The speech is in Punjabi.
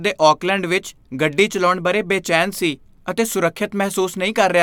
ਦੇ ਓਕਲੈਂਡ ਵਿੱਚ ਗੱਡੀ ਚਲਾਉਣ ਬਾਰੇ ਬੇਚੈਨ ਸੀ ਅਤੇ ਸੁਰੱਖਿਅਤ ਮਹਿਸੂਸ ਨਹੀਂ ਕਰ ਰਿਹਾ